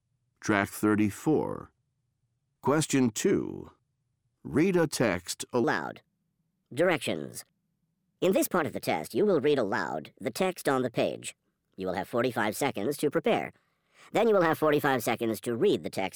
Track 34. Question 2. Read a text aloud. Directions. In this part of the test, you will read aloud the text on the page. You will have 45 seconds to prepare. Then you will have 45 seconds to read the text